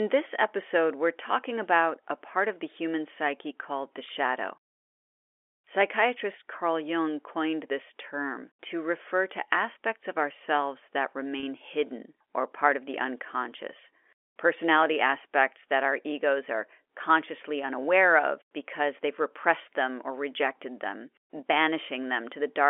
this episode, we're talking about a part of the human psyche called the shadow. Psychiatrist Carl Jung coined this term to refer to aspects of ourselves that remain hidden or part of the unconscious, personality aspects that our egos are consciously unaware of because they've repressed them or rejected them, banishing them to the